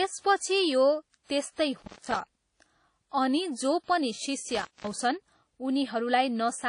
त्यसपछि यो त्यस्तै अनि जो पनि शिष्य आउँछन् उनीहरूलाई नसा